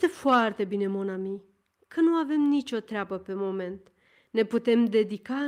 foarte bine, Monami, că nu avem nicio treabă pe moment. Ne putem dedica